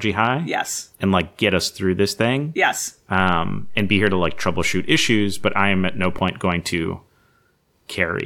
high. Yes. And like get us through this thing. Yes. Um, and be here to like troubleshoot issues, but I am at no point going to carry.